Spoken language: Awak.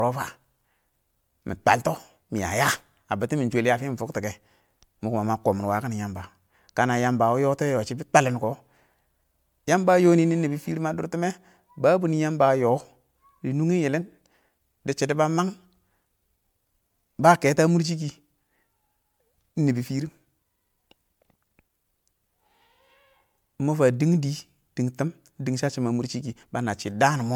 fa mɪ twaltɔ, mɪyə yə, a bittin mɪn shwali a fɪ mɪ foktʊ kɛ, mɔ kʊmə mə komɪn wakin yamba, kana yamba wo yote yo shibi twalin kɔ yamba a yoni nɪn nɪbɪ fɪrɪm ə dʊrtɪmɛ babʊ nɪ ɪng yəmbə ə yɔɔ dɪ nungi yɪlɪn, dɪ shɪdo ba mang ,ba keta mʊr shɪ kɪ ɪng nɪbɪ firim mɪ fan dɪng dɪ dɪ,dɪn tɪm, ɪng dɪng shasshim a mʊr shɪ kɪ ba nabbʊ shɪ daan ing mɔ